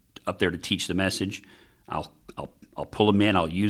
up there to teach the message. I'll I'll I'll pull them in. I'll use